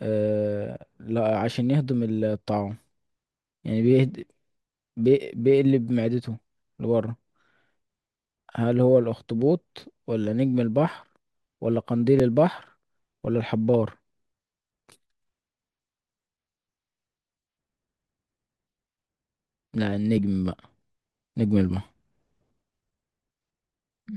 آه، لا- عشان يهضم الطعام يعني بيهد... بي... بيقلب معدته لبره هل هو الاخطبوط ولا نجم البحر ولا قنديل البحر ولا الحبار لا النجم بقى نجم البحر